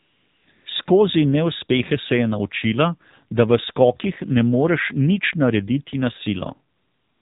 Skozi neuspehe se je naučila, da v skokih ne moreš nič narediti na silo.